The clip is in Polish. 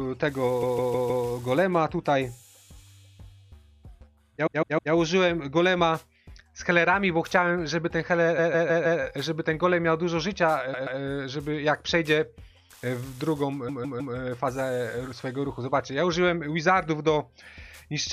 yy, tego golema tutaj. Ja użyłem golema z helerami, bo chciałem, żeby ten, żeby ten golem miał dużo życia, żeby jak przejdzie E, w drugą e, fazę e, swojego ruchu. Zobaczcie, ja użyłem wizardów do